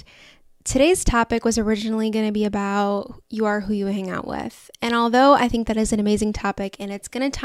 today's topic was originally going to be about you are who you hang out with. And although I think that is an amazing topic and it's going to